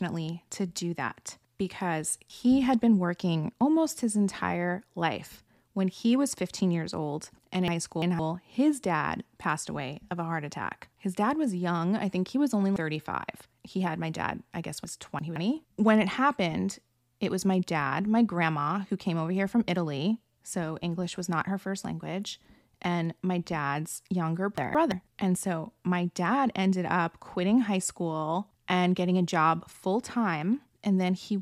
to do that because he had been working almost his entire life. When he was 15 years old and in high school, his dad passed away of a heart attack. His dad was young. I think he was only 35. He had my dad, I guess, when he was 20. When it happened, it was my dad, my grandma, who came over here from Italy. So English was not her first language and my dad's younger brother. And so my dad ended up quitting high school and getting a job full time and then he